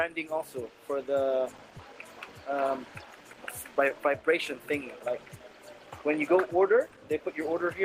branding also for the um, vibration thingy. Like when you go order, they put your order here